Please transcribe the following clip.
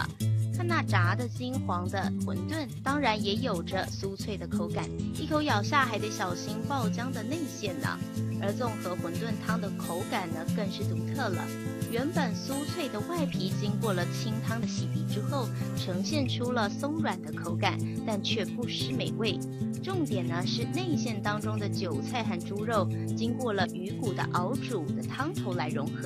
看那炸的金黄的馄饨，当然也有着酥脆的口感，一口咬下还得小心爆浆的内馅呢。而综合馄饨汤的口感呢，更是独特了。原本酥脆的外皮，经过了清汤的洗涤之后，呈现出了松软的口感，但却不失美味。重点呢是内馅当中的韭菜和猪肉，经过了鱼骨的熬煮的汤头来融合，